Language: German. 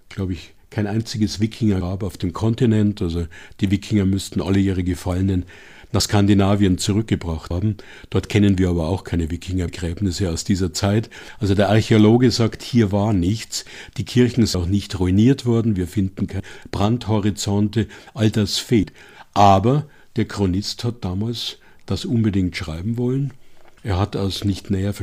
glaube ich, kein einziges Wikingergrab auf dem Kontinent. Also die Wikinger müssten alle ihre Gefallenen nach Skandinavien zurückgebracht haben. Dort kennen wir aber auch keine Wikingerbegräbnisse aus dieser Zeit. Also der Archäologe sagt, hier war nichts. Die Kirchen sind auch nicht ruiniert worden. Wir finden keine Brandhorizonte. All das fehlt. Aber der Chronist hat damals das unbedingt schreiben wollen. Er hat aus nicht näher